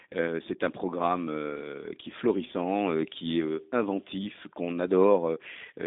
euh, c'est un programme qui est florissant, qui est inventif, qu'on adore.